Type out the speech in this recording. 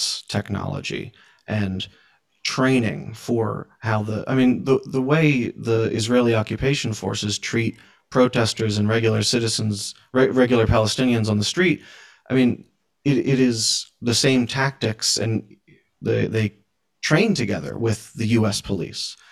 technology and training for how the I mean the the way the Israeli occupation forces treat protesters and regular citizens re- regular Palestinians on the street I mean it, it is the same tactics and they they train together with the US police